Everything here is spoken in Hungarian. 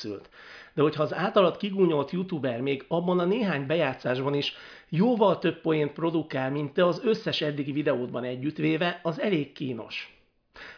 De hogyha az általad kigúnyolt youtuber még abban a néhány bejátszásban is jóval több poént produkál, mint te az összes eddigi videódban együttvéve, az elég kínos.